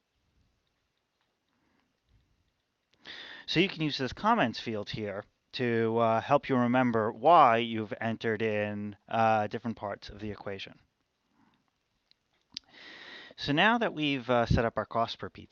So you can use this comments field here to uh, help you remember why you've entered in uh, different parts of the equation. So now that we've uh, set up our cost per